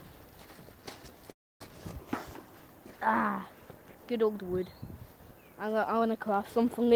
Ah, good old wood. I, I wanna craft something